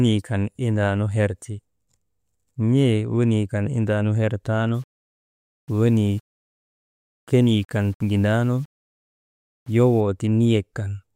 wenii kan indaanu herti n̰ee wenii kan indaa nu hertaanu, wenii kenii kan gindaanu yowoo ti niyek kan,